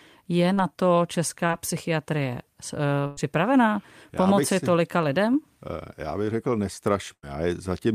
Je na to česká psychiatrie Eh, připravená pomoci si, tolika lidem? Eh, já bych řekl, nestrašme. Já je, zatím